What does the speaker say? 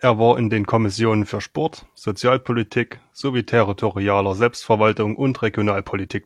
Er war in den Kommissionen für Sport, Sozialpolitik sowie territorialer Selbstverwaltung und Regionalpolitik